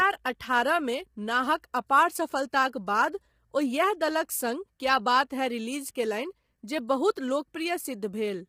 अठारहमे नाहक अपार सफलताक बाद ओ यैह दलक सङ्ग 'क्या बात है' रिलीज़ कयलनि जे बहुत लोकप्रिय सिद्ध भेल।